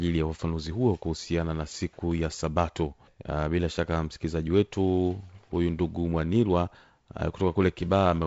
ajili ya ufafanuzi huo kuhusiana na siku ya sabato ah, bila shaka msikilizaji wetu huyu ndugu mwanirwa ah, kutoka kule kibaa